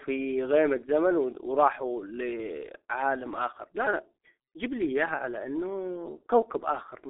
في غيمه زمن وراحوا لعالم اخر لا لا جيب لي اياها على انه كوكب اخر